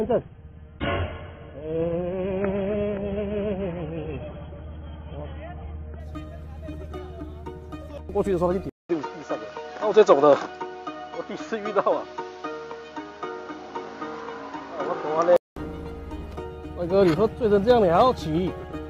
证。过去的时候他就叠在路地上了，那我再走呢？我第一次遇到啊。么懂了，帅哥，你喝醉成这样，你还要骑？